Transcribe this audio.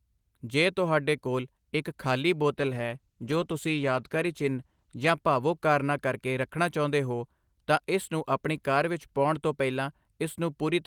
ਜੇ ਤੁਹਾਡੇ ਕੋਲ ਇੱਕ ਖ਼ਾਲੀ ਬੋਤਲ ਹੈ ਜੋ ਤੁਸੀਂ ਯਾਦਗਾਰੀ ਚਿੰਨ੍ਹ ਜਾਂ ਭਾਵੁਕ ਕਾਰਨਾਂ ਕਰਕੇ ਰੱਖਣਾ ਚਾਹੁੰਦੇ ਹੋ, ਤਾਂ ਇਸ ਨੂੰ ਆਪਣੀ ਕਾਰ ਵਿੱਚ ਪਾਉਣ ਤੋਂ ਪਹਿਲਾਂ ਇਸ ਨੂੰ ਪੂਰੀ